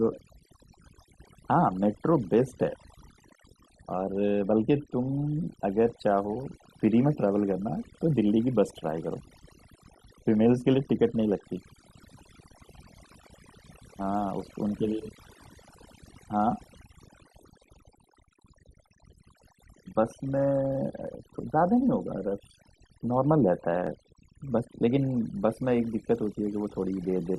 हाँ metro best है और बल्कि तुम अगर चाहो फ्री में ट्रैवल करना तो दिल्ली की बस ट्राई करो फीमेल्स के लिए टिकट नहीं लगती हाँ उसको उनके लिए हाँ बस में थो- ज्यादा नहीं होगा रश नॉर्मल रहता है बस लेकिन बस में एक दिक्कत होती है कि वो थोड़ी देर देर